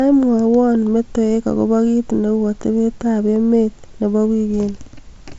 mwowon metoek agopo kiit neu atebet ab emeet nebo wigini